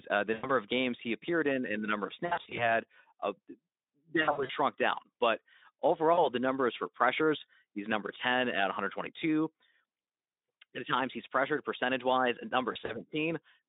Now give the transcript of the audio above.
uh, the of games he appeared in and the number of snaps he had, uh, that was shrunk down. But overall, the numbers for pressures, He's number 10 at 122. At times, he's pressured percentage wise at number 17.